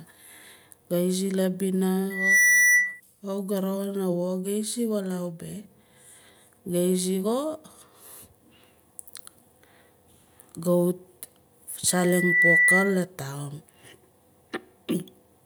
ga izi labina xo kawit ga roxin a wok ga izi walau be ga izi xo ga wut saleng pokang la taun